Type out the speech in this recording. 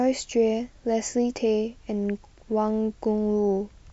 Joyce Jue Leslie Tay and Wang Gungwu